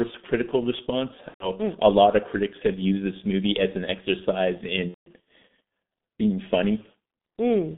critical response. How mm. a lot of critics have used this movie as an exercise in being funny. Mm.